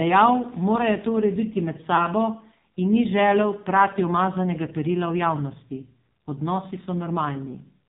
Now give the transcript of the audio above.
dejal, morajo to urediti med sabo in ni želel "prati umazanega perila v javnosti": "Odnosi so normalni.